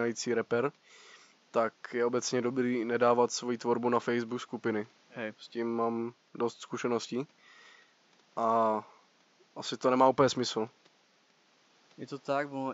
začínající reper, tak je obecně dobrý nedávat svoji tvorbu na Facebook skupiny. Hej. S tím mám dost zkušeností a asi to nemá úplně smysl. Je to tak, bo,